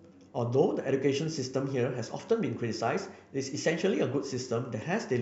although the education system here has often been criticised it is essentially a good system that has